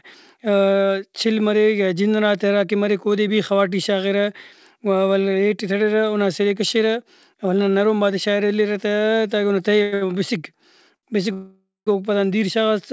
چھل مریک یا جند ئنا تہ ہراکہ مریک اودے بھی خوا ٹی شاغرہ و ولدا ہیٹ ئے تڑرہ اونا سل ئے کشرہ ہندا نرومباتے شاغرہ اِلرہ تہ تاکہ او نا تہہ او بسک بسک اوکا پدان دیر شاغا س